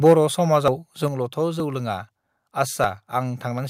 बर समाजाव जोंलथ जौ लोङा आस्सा आं थांनांसिगोन